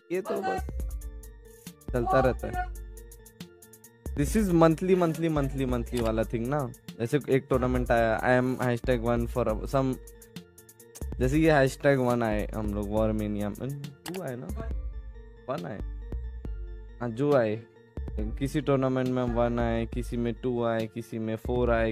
ये तो बस चलता रहता है this is monthly monthly monthly monthly वाला थिंग ना जैसे एक टूर्नामेंट आया I am hash tag one for some जैसे ये हैश टैग वन आए हम लोग वॉर में टू आए ना वन आए हाँ जो आए किसी टूर्नामेंट में वन आए किसी में टू आए किसी में फोर आए